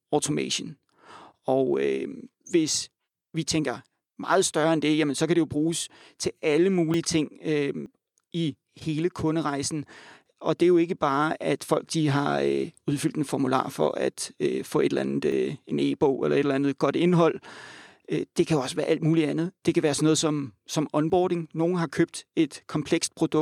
automation. Og øh, hvis vi tænker, meget større end det, jamen så kan det jo bruges til alle mulige ting øh, i hele kunderejsen. Og det er jo ikke bare, at folk de har øh, udfyldt en formular for at øh, få et eller andet, øh, en e-bog eller et eller andet godt indhold, Øh, det kan jo også være alt muligt andet. Det kan være sådan noget som, som onboarding. Nogen har købt et komplekst produkt